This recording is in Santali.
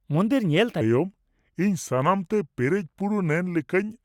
ᱢᱚᱱᱫᱤᱨ ᱧᱮᱞ ᱛᱟᱭᱚᱢ ᱤᱧ ᱥᱟᱱᱟᱢᱛᱮ ᱯᱮᱨᱮᱡᱼᱯᱩᱨᱩᱱ ᱮᱱ ᱞᱮᱠᱟᱧ